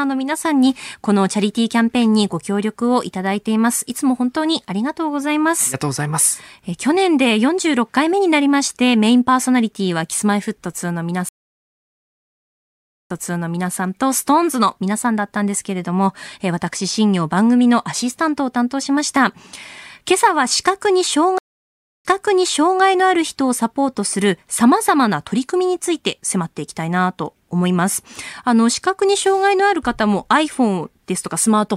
ーの皆さんにこのチャリティーキャンペーンにご協力をいただいています。いつも本当にありがとうございます。ありがとうございます。え去年で46回目になりましてメインパーソナリティはキスマイフット2の皆さんとストーンズの皆さんだったんですけれども、え私新業番組のアシスタントを担当しました。今朝は視覚に障害のある人をサポートする様々な取り組みについて迫っていきたいなと思います。あの、視覚に障害のある方も iPhone ですとかスマート